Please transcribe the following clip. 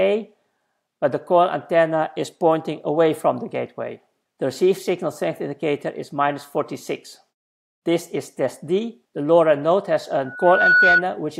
A, but the coil antenna is pointing away from the gateway. The received signal strength indicator is minus 46. This is test D. The LoRa node has a coil antenna which